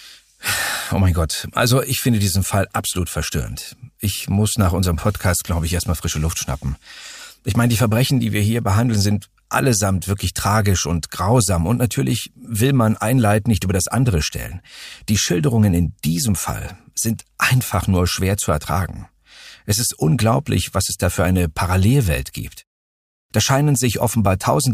Oh mein Gott, also ich finde diesen Fall absolut verstörend. Ich muss nach unserem Podcast, glaube ich, erstmal frische Luft schnappen. Ich meine, die Verbrechen, die wir hier behandeln, sind allesamt wirklich tragisch und grausam und natürlich will man ein Leid nicht über das andere stellen. Die Schilderungen in diesem Fall sind einfach nur schwer zu ertragen. Es ist unglaublich, was es da für eine Parallelwelt gibt. Da scheinen sich offenbar tausende